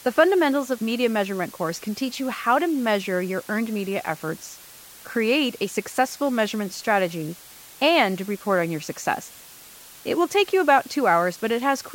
The Fundamentals of Media Measurement course can teach you how to measure your earned media efforts, create a successful measurement strategy, and report on your success. It will take you about two hours, but it has